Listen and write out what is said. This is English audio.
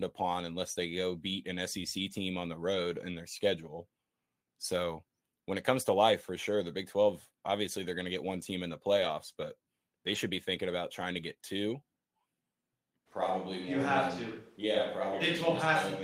upon unless they go beat an SEC team on the road in their schedule. So when it comes to life, for sure, the Big 12, obviously they're going to get one team in the playoffs, but they should be thinking about trying to get two. Probably more. You have than, to. Yeah, probably. Big 12 has so to figure just,